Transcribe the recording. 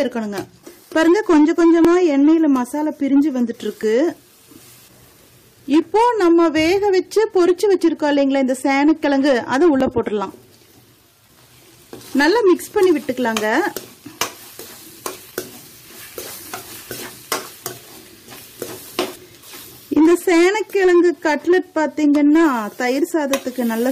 இருக்கணுங்க பாருங்க கொஞ்சம் கொஞ்சமாக எண்ணெயில் மசாலா பிரிஞ்சு வந்துட்டுருக்கு இப்போது நம்ம வேக வச்சு பொறிச்சு வச்சுருக்கோம் இல்லைங்களா இந்த சேனக்கிழங்கு அதை உள்ளே போட்டுடலாம் நல்லா மிக்ஸ் பண்ணி விட்டுக்கலாங்க சேனக்கிழங்கு கட்லட் பார்த்தீங்கன்னா தயிர் சாதத்துக்கு நல்ல